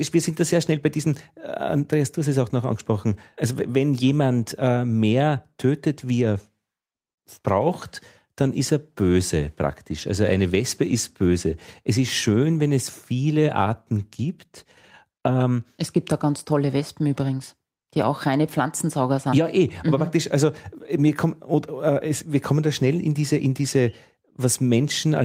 wir sind da sehr schnell bei diesen, äh, Andreas, du hast es auch noch angesprochen. Also wenn jemand äh, mehr tötet, wie er braucht, dann ist er böse praktisch. Also eine Wespe ist böse. Es ist schön, wenn es viele Arten gibt. Ähm, es gibt da ganz tolle Wespen übrigens. Die auch reine Pflanzensauger sind. Ja, eh. Mhm. Aber praktisch, also wir, kommen, äh, wir kommen da schnell in diese, in diese was Menschen